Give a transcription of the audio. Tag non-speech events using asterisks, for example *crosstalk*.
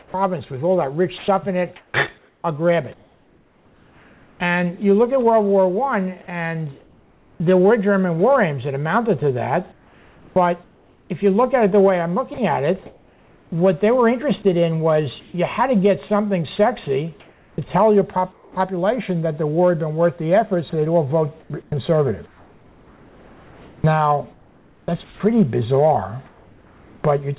province with all that rich stuff in it. *coughs* I'll grab it. And you look at World War I, and there were German war aims that amounted to that. But if you look at it the way I'm looking at it, what they were interested in was you had to get something sexy to tell your pop population that the war had been worth the effort so they'd all vote conservative. Now, that's pretty bizarre, but you're